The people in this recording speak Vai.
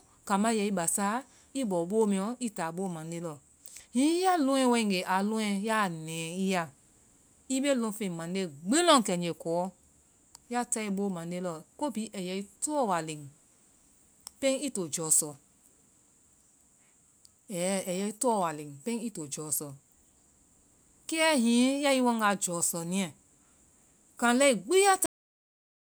kamba yɛi basaa, i bɔ boo mɛɛɔ, i taa boo mande lɔ. hihi ya lɔŋɛ waegee yaa nɛily a i bee lɔnfen mande gbi lɔn kɛgee kɔɔ. ya taae boo mande lɔ, ko bihi aiyei tɔɔwa len. pɛn i to jɔɔsɔ. ɛɛ-ɛhɛ, a yɛi t ɔɔa len. pɛn i to jɔɔsiɔ. kɛ hihi va i wanga jɔɔsɔ, niɛ, kan lɛi gbi ya taa